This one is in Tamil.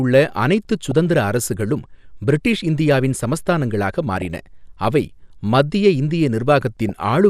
உள்ள அனைத்துச் சுதந்திர அரசுகளும் பிரிட்டிஷ் இந்தியாவின் சமஸ்தானங்களாக மாறின, அவை மத்திய இந்திய நிர்வாகத்தின்